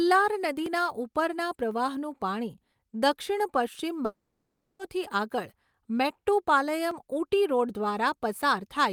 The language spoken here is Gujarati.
કલ્લાર નદીના ઉપરના પ્રવાહનું પાણી દક્ષિણ પશ્ચિમમાં પર્વતોથી આગળ મેટ્ટુપાલયમ ઊટી રોડ દ્વારા પસાર થાય